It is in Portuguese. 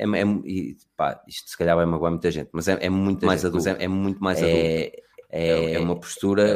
é e, pá, isto se calhar vai magoar muita gente, mas é, é muito mais adulta. É, é, é, uma postura